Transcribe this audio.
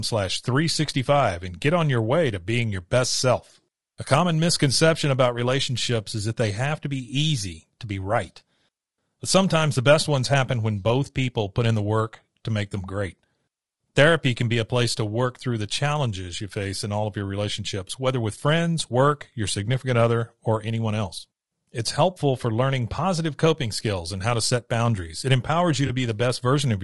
slash 365 and get on your way to being your best self. A common misconception about relationships is that they have to be easy to be right. But sometimes the best ones happen when both people put in the work to make them great. Therapy can be a place to work through the challenges you face in all of your relationships, whether with friends, work, your significant other, or anyone else. It's helpful for learning positive coping skills and how to set boundaries. It empowers you to be the best version of